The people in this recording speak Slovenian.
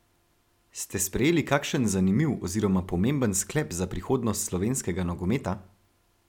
Ste sprejeli kakšen zanimiv oziroma pomemben sklep za prihodnost slovenskega nogometa?